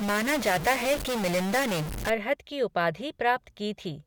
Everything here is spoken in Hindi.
माना जाता है कि मिलिंदा ने अर्हत की उपाधि प्राप्त की थी।